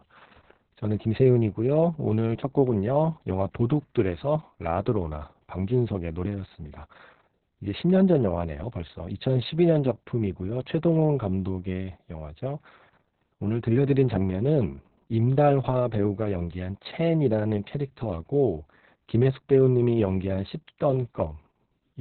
저는 김세윤이고요. 오늘 첫 곡은요. 영화 도둑들에서 라드로나 방준석의 노래였습니다. 이게 10년 전 영화네요. 벌써 2012년 작품이고요. 최동훈 감독의 영화죠. 오늘 들려드린 장면은 임달화 배우가 연기한 첸이라는 캐릭터하고 김혜숙 배우님이 연기한 씹던 껌이